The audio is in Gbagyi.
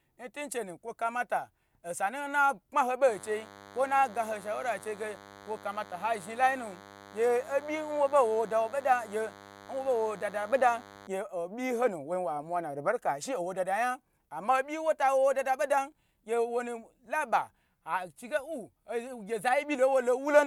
ntun chenu kwo kamata sanu na kpma ho ɓo nchei kwo nna gaho shawaa n chei ge kwo kamata ha zhni lai nu gye obyi nwo bei wo dada boda gye byi honu zhni wa mwa na albarka shi owo dada nya amma obyi nwota wowo dada ɓo dam gye wonu la ba achige u gye zayi byi lon wolo nwulo